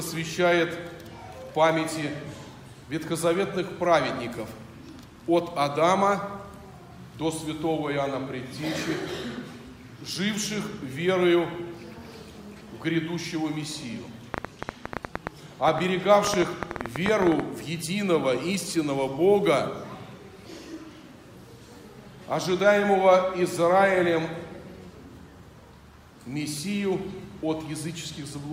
посвящает памяти ветхозаветных праведников от Адама до святого Иоанна Предтечи, живших верою в грядущего Мессию, оберегавших веру в единого истинного Бога, ожидаемого Израилем Мессию, от языческих